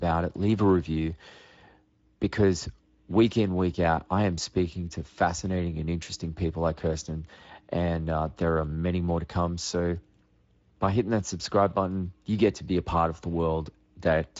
about it, leave a review, because week in, week out, I am speaking to fascinating and interesting people like Kirsten, and uh, there are many more to come. So, by hitting that subscribe button, you get to be a part of the world that